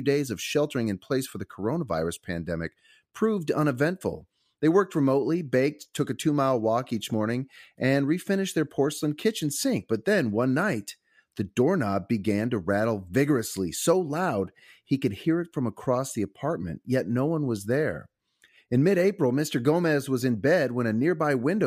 days of sheltering in place for the coronavirus pandemic proved uneventful. They worked remotely, baked, took a 2-mile walk each morning, and refinished their porcelain kitchen sink. But then one night, the doorknob began to rattle vigorously, so loud he could hear it from across the apartment, yet no one was there. In mid April, Mr. Gomez was in bed when a nearby window